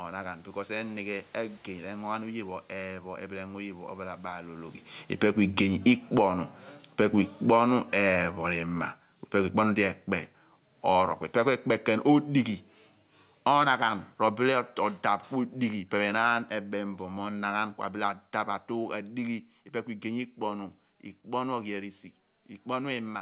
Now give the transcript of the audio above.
awe ikpo ohnu eepho. Ikpo ohnu oghiarisgh, ipe